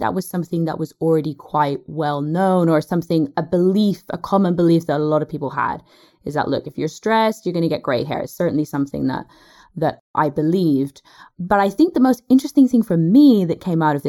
that was something that was already quite well known or something, a belief, a common belief that a lot of people had is that, look, if you're stressed, you're going to get gray hair. It's certainly something that, that I believed. But I think the most interesting thing for me that came out of